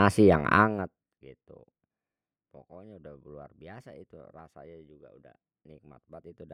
nasi yang anget gitu pokoknya udah luar biasa itu, rasanya juga udah nikmat baet itu dah